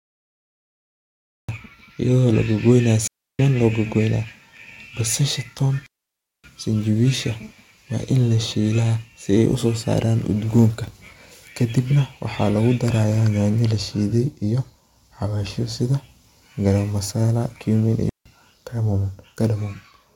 iyado lagagoynayo si simaan logagoynayo, basadha toonta sanjawisha, wa in lashila si ay usosaran udgonka, kadibna waxa lagudaraya nyanaya lashiday iyo hawashyo sidha pilau masala si